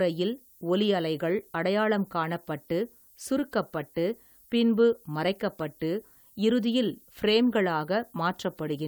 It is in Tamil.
ஒலி அலைகள், அடையாளம் காணப்பட்டு, சுருக்கப்பட்டு, பின்பு மறைக்கப்பட்டு, இறுதியில், ஃபிரேம்களாக மாற்றப்படுகின்றன.